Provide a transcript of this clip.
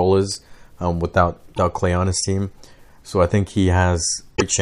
role is um, without without Clay on his team. So I think he has great